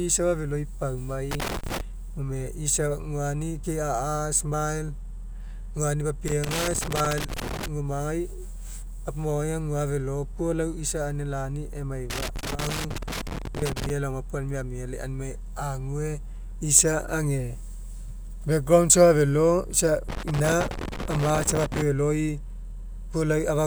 aoinaafa feloi paumai gone isa guani ke a'a smile guani papiega smile gua omagai kapa maoai aga gua felo puo lau isa anina lani ke maifa femia laoma puo aunimai amia aunimai ague isa age background safe felo isa ina ama safa papiau feloi puo lai fou